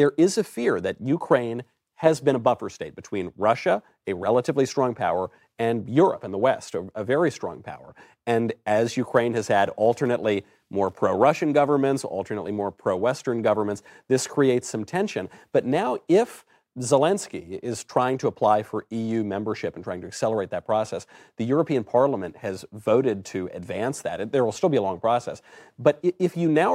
there is a fear that Ukraine has been a buffer state between Russia, a relatively strong power, and Europe and the West, a, a very strong power. And as Ukraine has had alternately more pro Russian governments, alternately more pro Western governments, this creates some tension. But now, if Zelensky is trying to apply for EU membership and trying to accelerate that process. The European Parliament has voted to advance that. There will still be a long process. But if you now